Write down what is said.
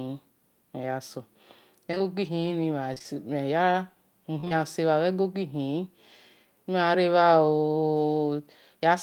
yah so ego go ihini, eni-ego go-ihini mhen gha re-bha ye